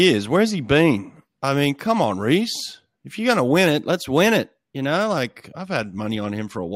years. Where's he been? I mean, come on, Reece. If you're gonna win it, let's win it. You know, like I've had money on him for a